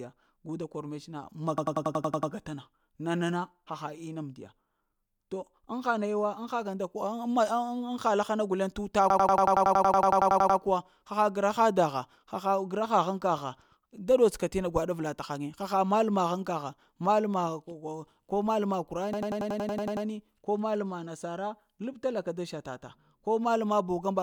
gu da kor mece na maga ta na nana na haha inna mndiya. To ŋ he naya wu in ha nay ŋ ŋ ha laha na guleŋ tutaka wa, haha graha daha, haha gra ha haŋ kagha da ɗots ka gwaɗ avla tahaŋge haha maləma kahaŋ kagha, malama na sara, labta la ka da shata-ta ko maləema bogun